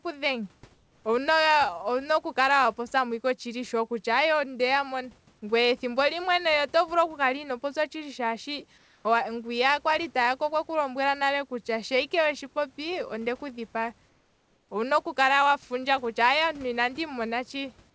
yeku dhenge, owuna oku kala wa popyamo ike otshili sho kutya aye ondeya mona, ngweye ethimbo limwe ne, oto vulu oku kala ino popya otshili shaashi ngwiya kwali ta yaka okweku lombwela nale kutya shaa ike wetshi popi ondeku dhipaga, owuna okukala wafundja kutya aye omuntu inandi mu mona tshili.